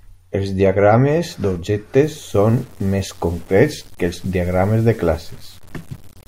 Els diagrames d'objectes són més concrets que els diagrames de classes.